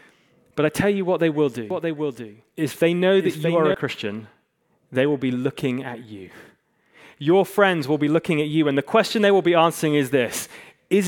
But I tell you what they will do. If they know that you are a Christian, they will be looking at you. Your friends will be looking at you, and the question they will be answering is this is